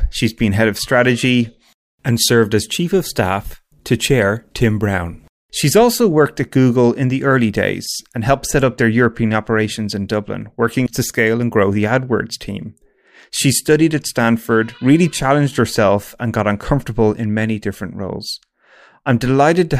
she's been head of strategy, and served as chief of staff to chair Tim Brown. She's also worked at Google in the early days and helped set up their European operations in Dublin, working to scale and grow the AdWords team. She studied at Stanford, really challenged herself, and got uncomfortable in many different roles. I'm delighted to